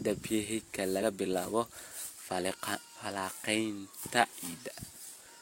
PH (laga bilaabo falanqaynta ciidda)